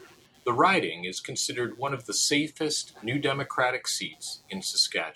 The riding is considered one of the safest New Democratic seats in Saskatchewan.